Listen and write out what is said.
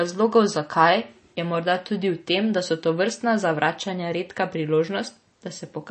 razlogov zakaj, je morda tudi v tem, da so tovrstna zavračanja redka priložnost, da se